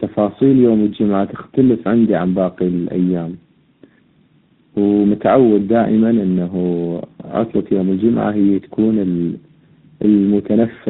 تفاصيل يوم الجمعة تختلف عندي عن باقي الايام ، ومتعود دائما انه عطلة يوم الجمعة تكون هي المتنفس